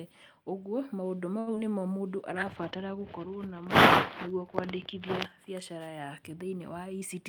ũguo, maũndũ mau nĩmo mũndũ arabatara gũkorwo namo, nĩguo kwandĩkithia biacara yake thĩ-inĩ wa e-citizen,